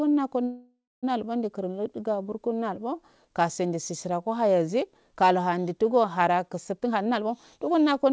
tugunakin nal pondi kurum luduga burkan nalbo kasundi sisirako hayeza kaluhandi tugo hara kusuftiu halnalbo tugunna kon